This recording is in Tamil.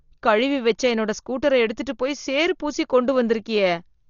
கழுவி வெச்ச என்னோட ஸ்கூட்டர எடுத்துட்டுப் போய் சேறு பூசி கொண்டு வந்திருக்கியே.